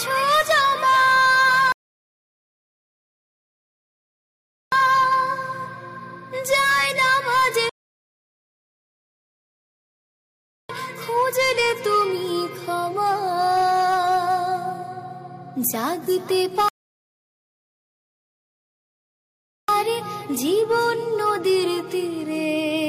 জমা যায় না মাঝে খুঁজলে তুমি ক্ষমা জাগতে পারে জীবন নদীর তীরে